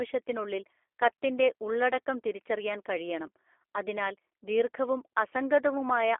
നിമിഷത്തിനുള്ളിൽ കത്തിൻ്റെ ഉള്ളടക്കം തിരിച്ചറിയാൻ കഴിയണം, അതിനാൽ ദീർഘവും അസംഗതവുമായ